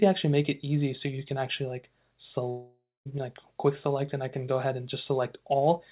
they actually make it easy so you can actually like select like quick select, and I can go ahead and just select all.